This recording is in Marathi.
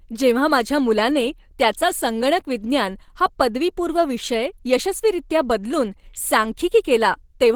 जेव्हा माझ्या मुलाने त्याचा संगणक विज्ञान हा पदवीपूर्व विषय यशस्वीरित्या बदलून सांख्यिकी केला तेव्हा